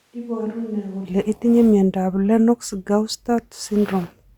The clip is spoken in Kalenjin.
Iporu ne kole itinye miondap Lennox Gastaut syndrome?